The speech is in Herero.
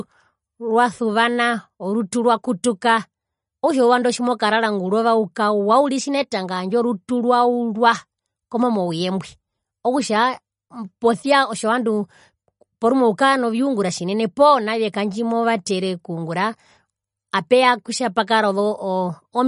rwasuvana orutu rwakutuka okutjaeuva ndo tjimokarara ngurova ukawa uriri tjina etanga handje orutu rwaurwa komo mouyembwi okutja posia otjovandu porumwe ukaa noviungura tjinene poo navika ndji movatere okungura apeya kutja pakara oo